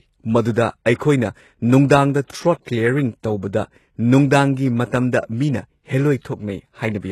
ꯃꯗꯨꯗ ꯑꯩꯈꯣꯏꯅ ꯅꯨꯡꯗꯥꯡꯗ ꯊ꯭ꯔꯣꯗ ꯀ꯭ꯂꯤꯌꯔꯤꯡ ꯇꯧꯕꯗ ꯅꯨꯡꯗꯥꯡꯒꯤ ꯃꯇꯝꯗ ꯃꯤꯅ ꯍꯦꯜꯂꯣꯏ ꯊꯣꯛꯅꯩ ꯍꯥꯏꯅꯕ